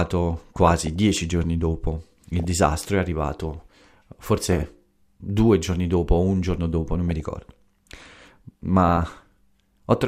arrivato quasi dieci giorni dopo il disastro, è arrivato forse due giorni dopo o un giorno dopo, non mi ricordo. Ma ho